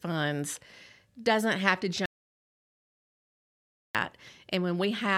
funds, doesn't have to jump that. And when we have